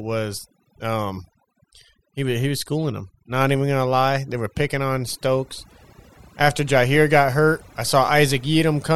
was. Um, he was, he was schooling them. Not even going to lie. They were picking on Stokes. After Jaire got hurt, I saw Isaac Yiadom come